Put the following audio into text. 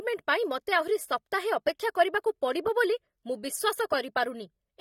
ପାଇଁ ମତେ ଆହୁରି ସପ୍ତାହେ ଅପେକ୍ଷା କରିବାକୁ ପଡ଼ିବ ବୋଲି ମୁଁ ବିଶ୍ଵାସ କରିପାରୁନି ।